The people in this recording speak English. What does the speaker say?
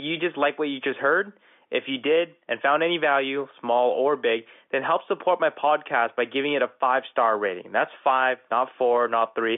you just like what you just heard? If you did and found any value, small or big, then help support my podcast by giving it a five star rating. That's five, not four, not three,